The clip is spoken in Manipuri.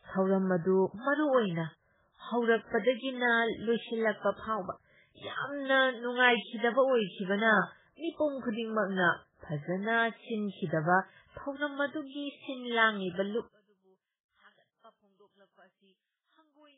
ꯊꯧꯔꯝ ꯑꯗꯨ ꯃꯔꯨꯑꯣꯏꯅ ꯍꯧꯔꯛꯄꯗꯒꯤꯅ ꯂꯣꯏꯁꯤꯜꯂꯛꯄ ꯐꯥꯎꯕ ꯌꯥꯝꯅ ꯅꯨꯡꯥꯏꯈꯤꯗꯕ ꯑꯣꯏꯈꯤꯕꯅ ꯃꯤꯄꯨꯝ ꯈꯨꯗꯤꯡꯃꯛꯅ ꯐꯖꯅ ꯁꯤꯟꯈꯤꯗꯕ ꯊꯧꯔꯝ ꯑꯗꯨꯒꯤ ꯁꯤꯟ ꯂꯥꯡꯂꯤꯕ ꯂꯨꯞ ꯑꯗꯨꯕꯨ ꯊꯥꯒꯠꯄ ꯐꯣꯡꯗꯣꯛꯂꯛꯄ ꯑꯁꯤ ꯍꯪꯒꯣꯏꯅꯤꯡꯉꯥꯏ